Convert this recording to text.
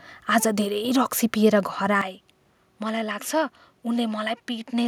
आज धेरै रक्सी पिएर घर आए। मलाई लाग्छ उनले मलाई पिट्नेछन्।